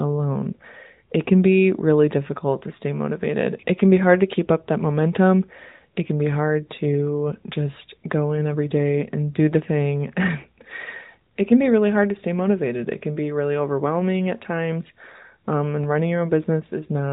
alone. It can be really difficult to stay motivated, it can be hard to keep up that momentum. It can be hard to just go in every day and do the thing. it can be really hard to stay motivated. It can be really overwhelming at times. Um, and running your own business is not